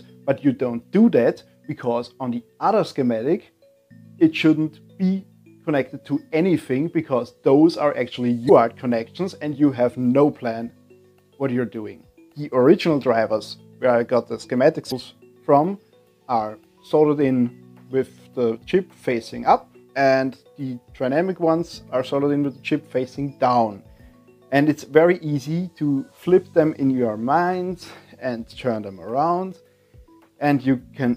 but you don't do that because on the other schematic, it shouldn't be connected to anything because those are actually UART connections and you have no plan what you're doing. The original drivers, where I got the schematic symbols from, are soldered in with the chip facing up and the Trinamic ones are soldered in with the chip facing down. And it's very easy to flip them in your mind and turn them around and you can